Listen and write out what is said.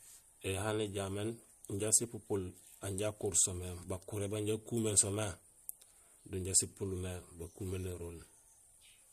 Ēyaha néjaméén inja sipupul hanja akuur so mé, bakuré banja akuméén so mé, do inja sipulmé bakuménérool.